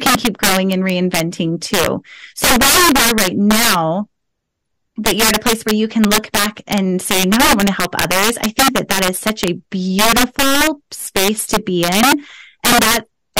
can keep growing and reinventing too. So, where you are right now, that you're at a place where you can look back and say, now I want to help others. I think that that is such a beautiful space to be in. And that